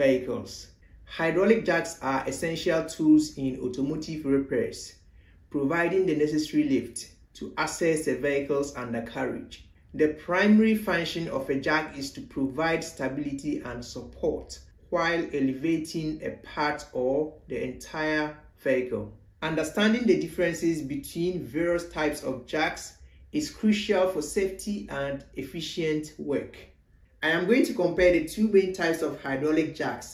vehicles. Hydraulic jacks are essential tools in automotive repairs, providing the necessary lift to access a vehicle's undercarriage. The primary function of a jack is to provide stability and support while elevating a part or the entire vehicle. Understanding the differences between various types of jacks is crucial for safety and efficient work. I am going to compare the two main types of hydraulic jacks,